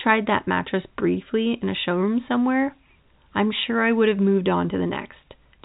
tried that mattress briefly in a showroom somewhere, I'm sure I would have moved on to the next,